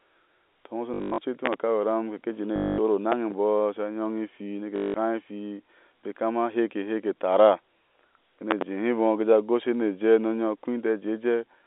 tɔ iŋo u shu nahu ceti iŋo a kape iram ke she tɔrɔ onaŋe mibɔɔ a sha nyoŋ i iwii nike káái ihwii nike kama hɛk ke hɛkke tara noi e jé hi in bɔɔ a kó a jé go she ni e jɛ unom nyom a kui inte a jé ejʒni